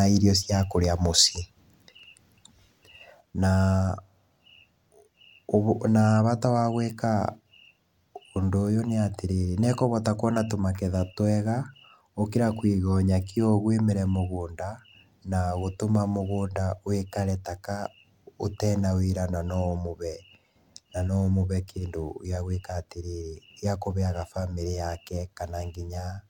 irio cia kũrĩa mũcii. Na, na bata wa gũĩka ũndũ ũyũ nĩ atĩrĩrĩ nĩekũhota kwona tũmagetha twega gũkĩra kũiga nyaki ougu ĩmere mũgũnda na gũtũma mũgũnda wĩkare taka ũtena wĩra na noũmũhe kĩndũ gĩa gũĩka atĩrĩrĩ, gĩa kũheaga bamĩrĩ yake, kana nginya